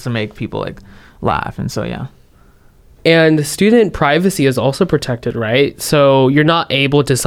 to make people like laugh. And so yeah. And student privacy is also protected, right? So you're not able to